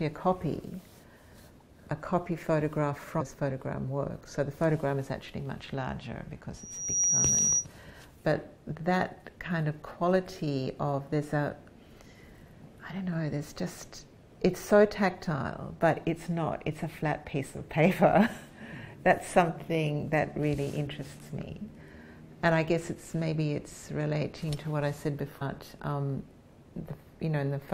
a copy, a copy photograph from those photogram works. So the photogram is actually much larger because it's a big garment. But that kind of quality of there's a. I don't know. There's just it's so tactile, but it's not. It's a flat piece of paper. That's something that really interests me. And I guess it's maybe it's relating to what I said before about, um, the, you know, the